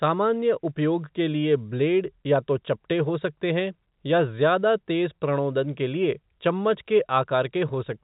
सामान्य उपयोग के लिए ब्लेड या तो चपटे हो सकते हैं या ज़्यादा तेज़ प्रणोदन के लिए चम्मच के आकार के हो जा